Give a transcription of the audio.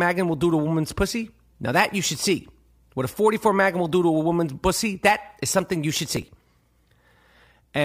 Magnum will do to a woman's pussy? Now that you should see. What a 44 Magnum will do to a woman's pussy, that is something you should see.